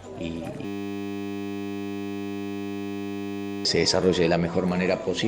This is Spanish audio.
y, y se desarrolle de la mejor manera posible